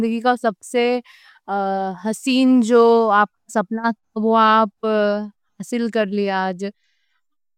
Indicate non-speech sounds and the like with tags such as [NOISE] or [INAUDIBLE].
زندگی کا سب سے حسین جو سپنا تھا وہ آپ حاصل کر لی [HESITATION]